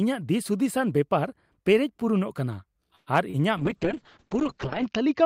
ᱤᱧᱟᱹᱜ ᱫᱤᱥᱦᱩᱫᱤᱥᱟᱱ ᱵᱮᱯᱟᱨ ᱯᱮᱨᱮᱡ ᱯᱩᱨᱩᱱᱚᱜ ᱠᱟᱱᱟ ᱟᱨ ᱤᱧᱟᱹᱜ ᱢᱤᱫᱴᱟᱝ ᱯᱩᱨᱟᱹ ᱠᱞᱟᱭᱮᱱᱴ ᱛᱟᱹᱞᱤᱠᱟ